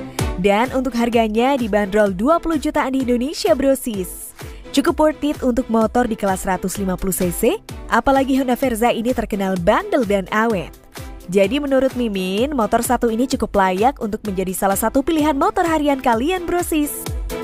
Dan untuk harganya dibanderol 20 jutaan di Indonesia brosis. Cukup worth it untuk motor di kelas 150cc, apalagi Honda Verza ini terkenal bandel dan awet. Jadi menurut Mimin, motor satu ini cukup layak untuk menjadi salah satu pilihan motor harian kalian brosis.